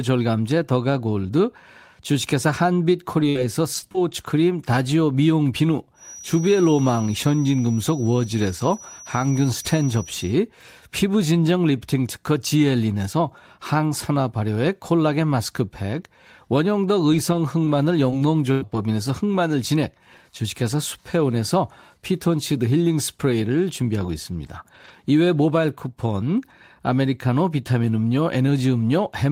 절감제 더가 골드 주식회사 한빛코리아에서 스포츠크림 다지오 미용 비누 주비의 로망 현진금속 워질에서 항균 스텐 접시, 피부 진정 리프팅 특허 지엘린에서 항산화 발효액 콜라겐 마스크팩, 원형덕 의성 흑마늘 영농조합법인에서 흑마늘 진액, 주식회사 수페온에서 피톤치드 힐링 스프레이를 준비하고 있습니다. 이외 모바일 쿠폰, 아메리카노, 비타민 음료, 에너지 음료,